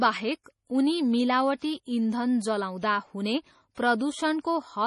यसबाहेक, उनी मिलावटी इन्धन जलाउँदा हुने प्रदूषणको